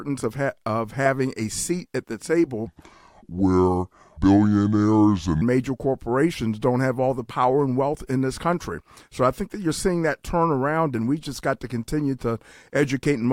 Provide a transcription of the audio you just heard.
of, ha- of having a seat at the table where billionaires and major corporations don't have all the power and wealth in this country. So I think that you're seeing that turn around, and we just got to continue to educate and